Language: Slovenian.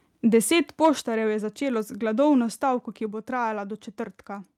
Deset poštarjev je začelo z gladovno stavko, ki bo trajala do četrtka.